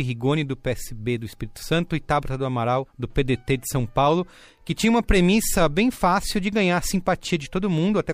Rigoni, do PSB do Espírito Santo, e Tabata do Amaral, do PDT de São Paulo, que tinha uma premissa bem fácil de ganhar a simpatia de todo mundo, até